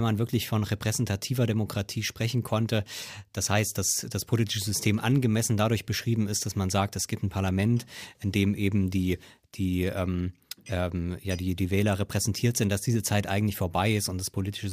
man wirklich von repräsentativer Demokratie sprechen konnte. Das heißt, dass das politische System angemessen dadurch beschrieben ist, dass man sagt, es gibt ein Parlament, in dem eben die, die ähm, ähm, ja, die, die Wähler repräsentiert sind, dass diese Zeit eigentlich vorbei ist und das politische